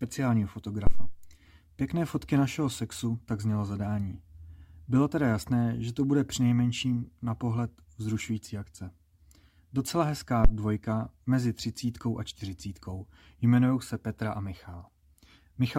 Speciálního fotografa. Pěkné fotky našeho sexu, tak znělo zadání. Bylo teda jasné, že to bude přinejmenším na pohled vzrušující akce. Docela hezká dvojka mezi třicítkou a čtyřicítkou. Jmenují se Petra a Michal. Michal